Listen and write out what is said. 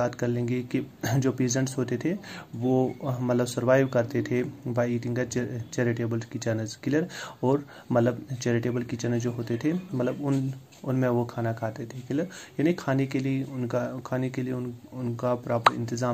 बात कर लेंगे कि जो पीजेंट्स होते थे वो मतलब सर्वाइव करते थे by eating charitable kitchens clear और मतलब चैरिटेबल किचन जो होते थे मतलब उन उनमें वो खाना खाते थे क्लियर यानी खाने के लिए उनका खाने के लिए उन उनका प्रॉपर इंतज़ाम